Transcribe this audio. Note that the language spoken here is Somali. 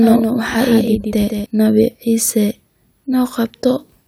Ano maxa ii dambta nabii Issa soqabto.